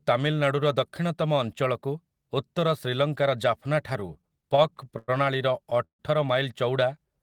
ତାମିଲନାଡୁର ଦକ୍ଷିଣତମ ଅଞ୍ଚଳକୁ ଉତ୍ତର ଶ୍ରୀଲଙ୍କାର ଜାଫ୍ନା ଠାରୁ ପକ୍ ପ୍ରଣାଳୀର ଅଠର ମାଇଲ୍ ଚଉଡ଼ା